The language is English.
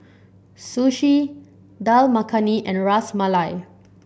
Sushi Dal Makhani and Ras Malai